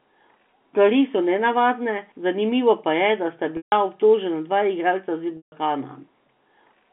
Stvari so nenavadne, zanimivo pa je, da sta bila obtožena dva igralca z Balkana.